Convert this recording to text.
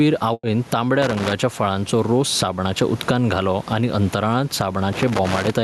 आवयन तांबड्या रंगाच्या फळांचो रोस साबणाच्या उदकांत घालो आनी अंतराळांत साबणाचे बोमाडे